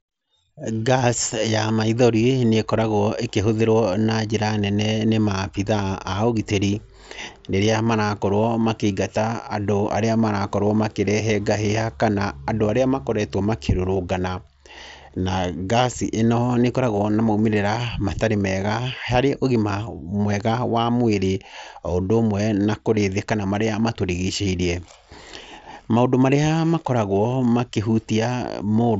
Gas ya maithori nĩ ĩkoragwo ĩkĩhũthĩrwo na njĩra nene nĩ maabitha a ũgitĩri rĩrĩa marakorwo makĩingata andũ arĩa marakorwo makĩrehe ngahĩha kana andũ arĩa makoretwo makĩrũrũngana na gas ĩno nĩ ĩkoragwo ĩna maumĩrĩra matarĩ mega harĩ ũgima mwega wa mwĩrĩ o ũndũ ũmwe na kũrĩ thĩ kana marĩa matũrigicĩirie. Maũndũ marĩa makoragwo makĩhutia mũndũ